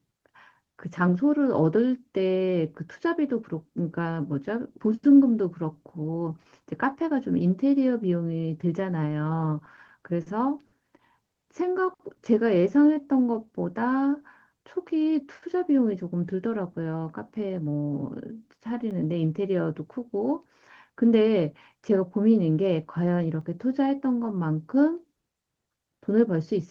그 장소를 얻을 때 그 투자비도 그렇고, 그러니까 뭐죠? 보증금도 그렇고, 이제 카페가 좀 인테리어 비용이 들잖아요. 그래서 생각, 제가 예상했던 것보다 초기 투자 비용이 조금 들더라고요. 카페 뭐 차리는데 인테리어도 크고. 근데 제가 고민인 게 과연 이렇게 투자했던 것만큼 돈을 벌 수